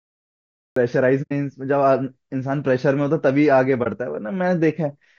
pressurise में इंस- जब आ- इंसान प्रेशर में होता है, तभी आगे बढ़ता है वरना मैंने देखा है